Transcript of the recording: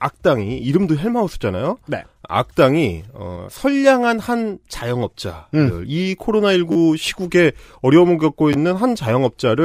악당이 이름도 헬마우스잖아요. 네. 악당이 어, 선량한 한 자영업자, 음. 이 코로나 19 시국에 어려움을 겪고 있는 한 자영업자를